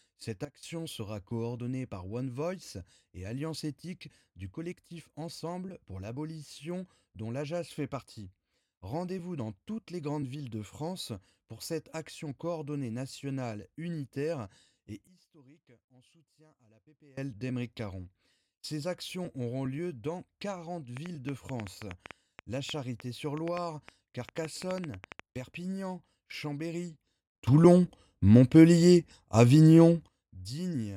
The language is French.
Cette action sera coordonnée par One Voice et Alliance éthique du collectif Ensemble pour l'abolition dont l'AJAS fait partie. Rendez-vous dans toutes les grandes villes de France pour cette action coordonnée nationale unitaire historique en soutien à la PPL d'Émeric Caron. Ces actions auront lieu dans 40 villes de France. La Charité-sur-Loire, Carcassonne, Perpignan, Chambéry, Toulon, Montpellier, Avignon, Digne,